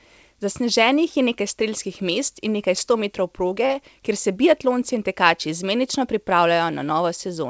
Zasneženih je nekaj strelskih mest in nekaj sto metrov proge, kjer se biatlonci in tekači izmenično pripravljajo na novo sezono.